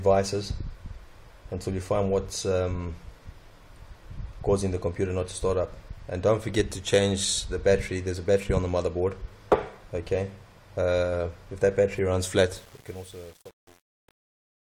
devices, until you find what's um, causing the computer not to start up. And don't forget to change the battery. There's a battery on the motherboard. Okay. Uh, if that battery runs flat, it can also stop the laptop from